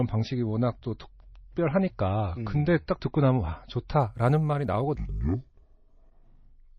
방식이 워낙 또 특별하니까. 음. 근데 딱 듣고 나면 와 좋다라는 말이 나오거든요.